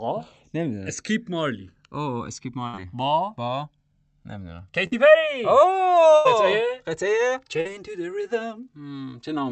نمیدونم اسکیپ مارلی او اسکیپ مارلی با با نمیدونم کیتی پری قطعه قطعه چین تو دی ریتم چه نامید